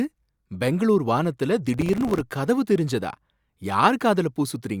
பெங்களூர் வானத்துல திடீர்னு ஒரு கதவு தெரிஞ்சதா? யார் காதுல பூ சுத்துறீங்க?